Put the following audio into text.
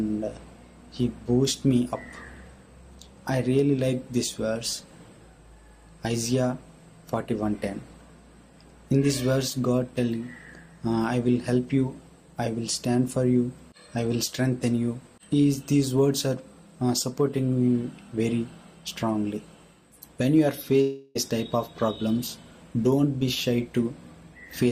He boosted me up. I really like this verse, Isaiah 41:10. In this verse, God telling, uh, "I will help you. I will stand for you. I will strengthen you." Is these words are uh, supporting me very strongly when you are facing this type of problems don't be shy to face